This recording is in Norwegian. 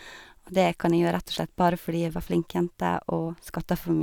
Og det kan jeg gjøre rett og slett bare fordi jeg var flink jente og skatta for